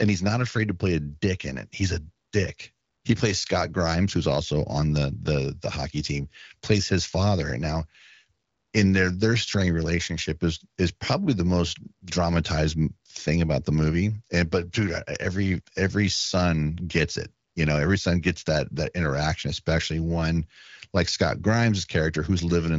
And he's not afraid to play a dick in it. He's a dick. He plays Scott Grimes, who's also on the the the hockey team, plays his father. Now, in their their strained relationship is is probably the most dramatized thing about the movie. And but dude, every every son gets it. You know, every son gets that that interaction, especially one like Scott Grimes' character who's living in